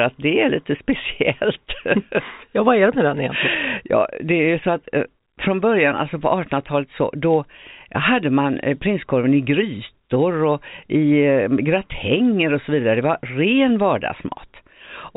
att det är lite speciellt. ja, vad är det med den egentligen? Ja, det är ju så att eh, från början, alltså på 1800-talet, så, då hade man eh, prinskorven i grytor och i gratänger och så vidare. Det var ren vardagsmat. Och